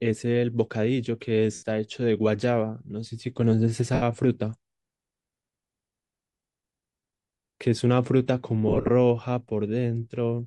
es el bocadillo que está hecho de guayaba. No sé si conoces esa fruta, que es una fruta como roja por dentro.